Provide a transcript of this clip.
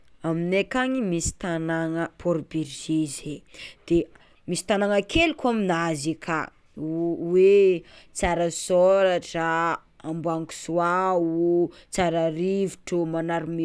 Aminay akagny misy tagnana Port Berger zay, misy tagnana kely koa aminazy aka hoe Tsarasôratra, Amboangisoa, Tsararivotro,